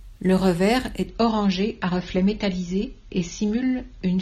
Le revers est orangé à reflets métallisés et simule une